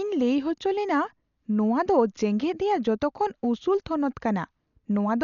ᱤᱧ ᱞᱟᱹᱭ ᱚᱪᱚᱞᱮᱱᱟ ᱱᱚᱣᱟ ᱫᱚ ᱡᱮᱜᱮᱫ ᱨᱮᱭᱟᱜ ᱡᱚᱛᱚᱠᱷᱚᱱ ᱩᱥᱩᱞ ᱛᱷᱚᱱᱚᱛ ᱠᱟᱱᱟ ᱾ ᱱᱚᱣᱟ